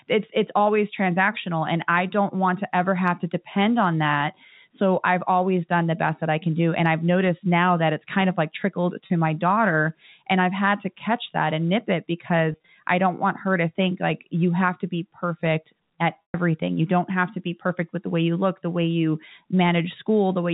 it's it's always transactional and I don't want to ever have to depend on that. So I've always done the best that I can do and I've noticed now that it's kind of like trickled to my daughter and I've had to catch that and nip it because I don't want her to think like you have to be perfect at everything. You don't have to be perfect with the way you look, the way you manage school, the way